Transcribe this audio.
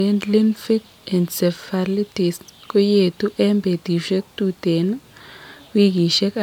limbic encephalitis koyeetu eng' betusiek tuteen, wikikisiek